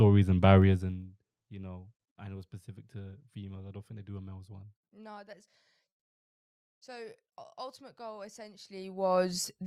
stories and barriers and you know, and it was specific to females. I don't think they do a males one. No, that's so. Ultimate Goal essentially was